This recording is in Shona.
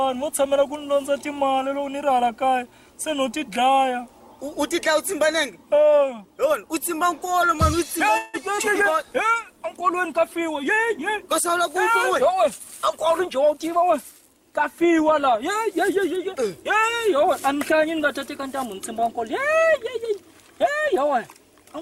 vanhu vo tshamela ku ni londza timali loko ni rihala kaya se no ti dlaya u ti dlaya u tsimba nenge eh. u tsimba nkolo mani u tsimba nkolweni ka fiwa ye ye kasala kuuwe nkolo njhewa wu tiva we ka fiwa laha ye ye eh. ye ye ye ye yowe a ni hlaya nyini nga ta teka ntamu ni tsimba nkolo ye ye ye ye yowe